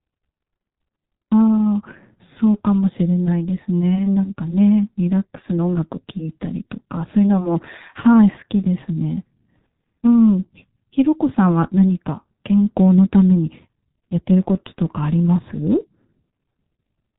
ああ、そうかもしれないですね。なんかね、リラックスの音楽聴いたりとか、そういうのも、はい、好きですね。うん。ひひろこさんは何か健康のためにやってることとかあります